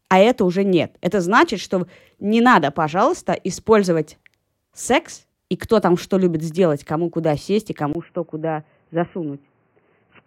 а это уже нет. Это значит, что не надо, пожалуйста, использовать секс и кто там что любит сделать, кому куда сесть и кому что куда засунуть. В